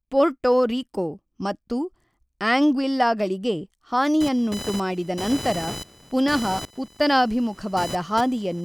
Puerto Rico ಮತ್ತು ಆಂಗ್ವಿಲ್ಲಾಗಳಿಗೆ ಹಾನಿಯನ್ನುಂಟುಮಾಡಿದ ನಂತರ ಪುನಃ ಉತ್ತರಾಭಿಮುಖವಾದ ಹಾದಿಯನ್ನು